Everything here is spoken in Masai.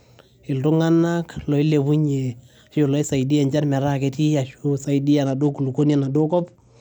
iltung'ana oilepunye ashu loisaidia enchan metaa ketii ashu eisadia enkulukuoni enaduo kop.